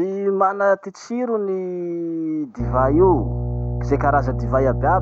mana ty tsirony ty divay io. Ze karaza divay iaby iaby